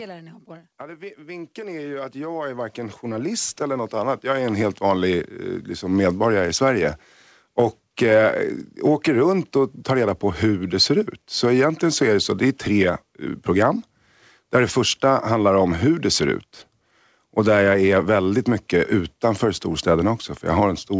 är det ni har på det? Ja, det? Vinkeln är ju att jag är varken journalist eller något annat. Jag är en helt vanlig eh, liksom, medborgare i Sverige och eh, åker runt och tar reda på hur det ser ut. Så egentligen så är det så, det är tre eh, program. Där det första handlar om hur det ser ut. Och där jag är väldigt mycket utanför storstäderna också. För jag har en stor